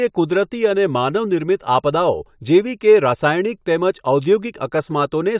કુદરતી અને માનવ નિર્મિત આપદાઓ, જેવી કે રસાયણિક તેમજ ઔધૌગિક અકસ્માતોને